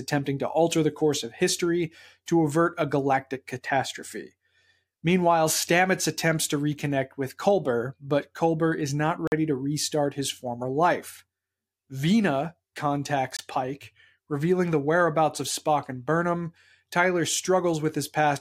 attempting to alter the course of history to avert a galactic catastrophe. Meanwhile, Stamets attempts to reconnect with Culber, but Culber is not ready to restart his former life. Vina contacts Pike, revealing the whereabouts of Spock and Burnham. Tyler struggles with his past